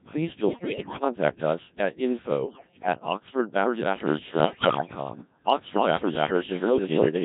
please feel free to contact us at info at oxfordbaptistchurch.com. Oxford Baptist Church is located in